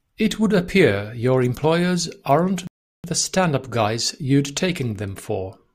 It would appear your employers aren't the stand up guys you'd taken them for.